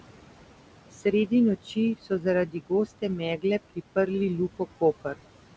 Sredi noči so zaradi goste megle priprli Luko Koper.